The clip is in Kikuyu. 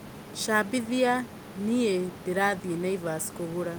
cambĩthĩa nĩ ndĩrathĩi naivas kũgũra